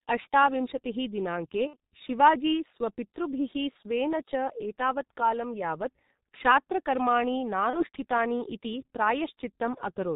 अष्टाविंशतिः दिनाङ्के, शिवाजी स्वपितृभिः स्वेन च एतावत्कालं यावत् क्षात्रकर्माणि नानुष्ठितानि इति प्रायश्चित्तम् अकरोत्।